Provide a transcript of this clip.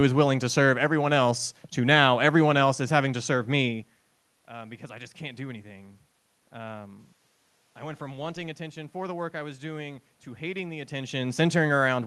is willing to serve everyone else, to now everyone else is having to serve me um, because I just can't do anything. Um, I went from wanting attention for the work I was doing to hating the attention, centering around